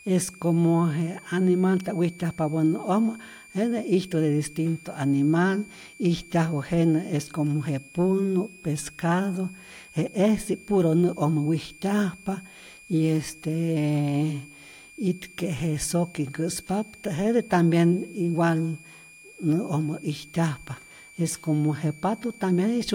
Es como je animalta'p wijtyajpapä nä'ojmä, jete ijtu de distinto animal ijtyaju jenä' es como je punu' pescado, je ejsi' puro nä'ojmä wijtyajpa, y est itke' je soki kä'spaptä jete tambien igual nä'ojmä ijtyajpa, es como je patu tambien